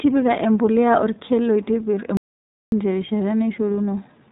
tipika embulia orkel loitipir terishata naishoruno